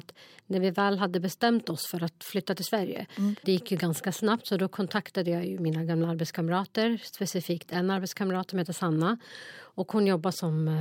att när vi väl hade bestämt oss för att flytta till Sverige, mm. det gick ju ganska snabbt, så då kontaktade jag ju mina gamla arbetskamrater, specifikt en arbetskamrat som heter Sanna. Och hon jobbar som eh,